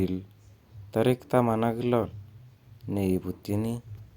takir taman ak lol neibutini